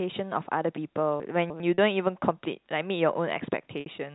of other people when you don't even complete like meet your own expectation